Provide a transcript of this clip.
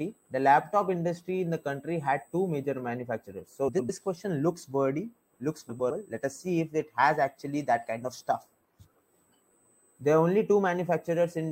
the laptop industry in the country had two major manufacturers. So this question looks wordy, looks verbal. Let us see if it has actually that kind of stuff. There are only two manufacturers in